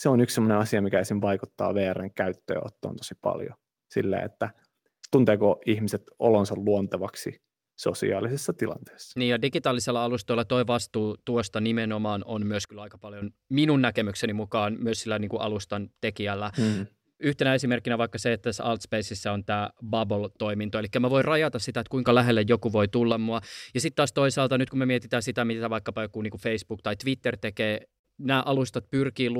se on yksi sellainen asia, mikä esim. vaikuttaa VRn käyttöönottoon tosi paljon. Sillä, että tunteeko ihmiset olonsa luontevaksi sosiaalisessa tilanteessa. Niin ja digitaalisella alustoilla toi vastuu tuosta nimenomaan on myös kyllä aika paljon minun näkemykseni mukaan myös sillä niin kuin alustan tekijällä. Hmm. Yhtenä esimerkkinä vaikka se, että tässä Altspacessa on tämä bubble-toiminto, eli mä voin rajata sitä, että kuinka lähelle joku voi tulla mua. Ja sitten taas toisaalta, nyt kun me mietitään sitä, mitä vaikkapa joku niin kuin Facebook tai Twitter tekee nämä alustat pyrkii